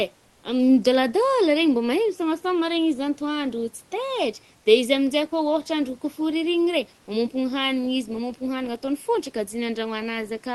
e, am- midôladôla regny, mbô mahay misômasôma regny izy antoandro oh, tsy tetry, de izy aminje kô ôhatr’andro kô fô ririnina re, manômpogny haniny izy, manômpogny hagnina, atôny fontry kajina an-dragno anazy akao.